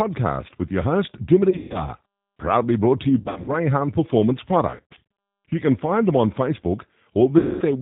podcast with your host, Dimity Ma. Proudly brought to you by Greyhound Performance Products. You can find them on Facebook or visit their